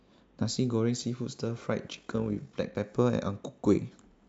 Nasi Goreng Seafood Stir Fried Chicken with Black Pepper and Ang Ku Kueh